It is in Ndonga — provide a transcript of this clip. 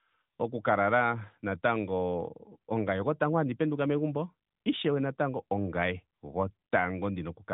oku ka lala natango ongame gotango handi penduka megumbo. na ishewe onga gotango ndina oku ka